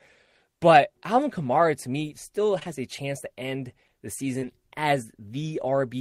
But Alvin Kamara, to me, still has a chance to end the season as the RB1.